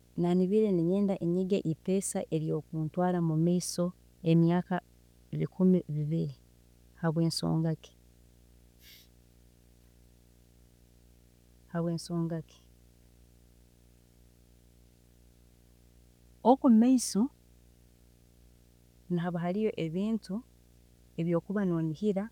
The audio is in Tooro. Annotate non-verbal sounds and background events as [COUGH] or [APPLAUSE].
nakubiire ninyenda mbe nyine enteesa eyokuntwaara mumaiso [UNINTELLIGIBLE] habwensonga zinu, habwensonga ki, oku mumaiso nihaba hariyo ebintu ebi okuba nonihira